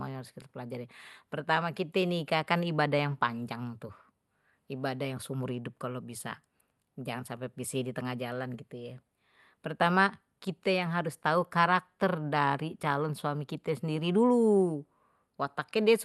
pelajarin, pertama kite nikah kan ibadah yang panjang tuh, ibadah yang seumur hidup kalau bisa, jangan sampe piseh di tengah jalan gitu ye, pertama kite yang harus tahu karakter dari calon suami kite sendiri dulu, otaknye die